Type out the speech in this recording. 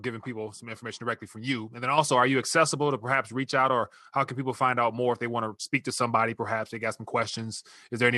giving people some information directly from you. And then also, are you accessible to perhaps reach out or how can people find out more if they want to speak to somebody? Perhaps they got some questions. Is there